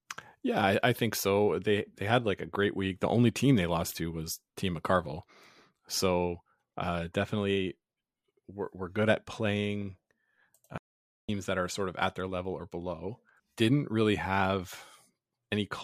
yeah I, I, think so they they had like a great week the only team they lost to was team mccarville so uh, definitely we're, we're, good at playing uh, teams that are sort of at their level or below didn't really have any